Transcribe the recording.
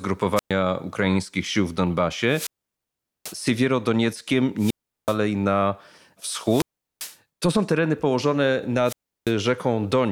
zgrupowania ukraińskich sił w Donbasie, Siewierodonieckiem dalej na wschód. To są tereny położone nad rzeką